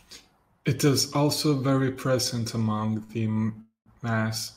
It is also very present among the Mass